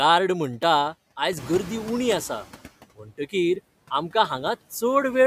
guard म्हणटा आयज गर्दी उणी आसा, म्हणटकीर आमकां हांगा चड वेळ